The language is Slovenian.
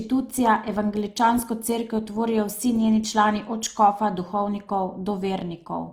inštitucija, evangeličansko Cerkev tvorijo vsi njeni člani od škofa, duhovnikov do vernikov.